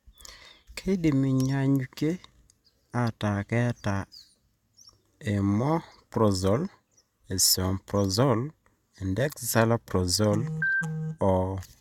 keidim inaanyaanyukie aataa keeta eomoprazole, esomeprazole, endexlansoprazole o